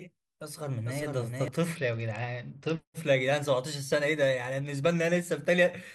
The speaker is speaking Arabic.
اصغر من ايه ده ده طفل يا جدعان طفل يا جدعان 17 سنه ايه ده يعني بالنسبه لنا لسه في تانية